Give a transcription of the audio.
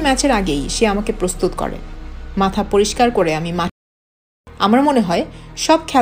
ম্যাচের আগেই সে আমাকে প্রস্তুত করে মাথা পরিষ্কার করে আমি মাঠে আমার মনে হয় সব